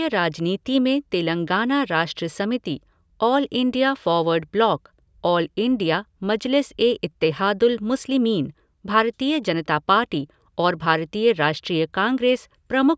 राजनीति में Telangana Rashtra Samiti, all India forward bloc, all India Majlis e Ittehadul Muslimeen, Bharatiya Janata party और भारतीय राष्ट्रीय कांग्रेस प्रमुख